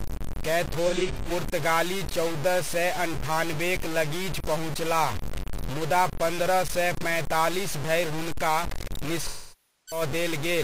Catholic पुर्तगाली चौदह सए अन्ठानबेक लगीच पहुँचलाह मुदा, पन्द्रह सए पैंतालीस धरि हुनका कऽ देल गेल।